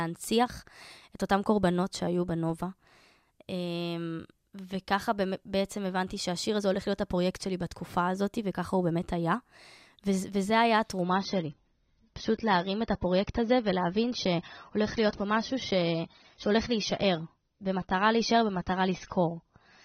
להנציח את אותם קורבנות שהיו בנובה. אמ, וככה בעצם הבנתי שהשיר הזה הולך להיות הפרויקט שלי בתקופה הזאת, וככה הוא באמת היה. וזה היה התרומה שלי, פשוט להרים את הפרויקט הזה ולהבין שהולך להיות פה משהו ש... שהולך להישאר, במטרה להישאר, במטרה לזכור.